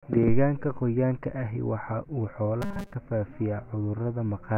Deegaanka qoyaanka ahi waxa uu xoolaha ku faafiyaa cudurrada maqaarka.